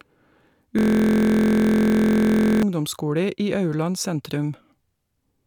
ungdomsskole i Aurland sentrum.